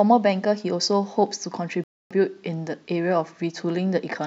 former banker he also hopes to contribute in the area of retooling the